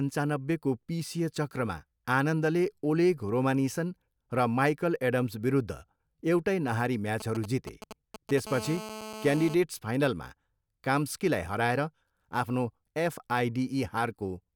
पन्चानब्बेको PCA चक्रमा, आनन्दले Oleg Romanishin र माइकल एडम्सविरुद्ध एउटै नहारी म्याचहरू जिते, त्यसपछि क्यान्डिडेट्स फाइनलमा काम्स्कीलाई हराएर आफ्नो एफआइडिई हारको